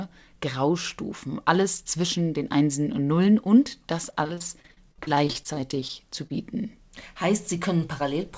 Graustufen, alles zwischen den Einsen und Nullen und das alles gleichzeitig zu bieten. Heißt, sie können parallel